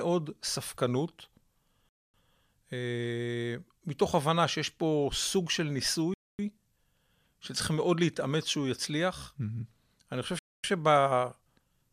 מאוד ספקנות. אה, מתוך הבנה שיש פה סוג של ניסוי, שצריך מאוד להתאמץ שהוא יצליח. Mm-hmm. אני חושב